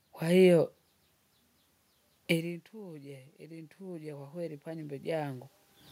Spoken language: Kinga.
kwahiyo ilintuje ilintuje kwakweli panyumba ijangu